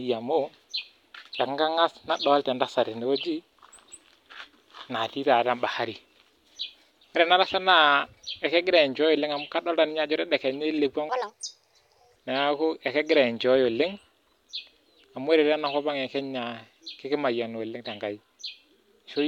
amu kangas nadolita entasat tenewueji natii taata bahari ore ena tasat naa ekegirai I enjoy amu kadolita Ajo tedekenya ninye eilepua enkolog neeku ekigera ayenjoy amu ore enakop ang Kenya ekimayiana oleng tenkai eishoo